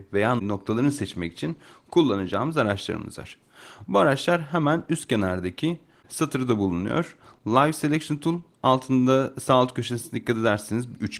veya noktalarını seçmek için kullanacağımız araçlarımız var. Bu araçlar hemen üst kenardaki satırda bulunuyor Live Selection Tool altında sağ alt köşesinde dikkat ederseniz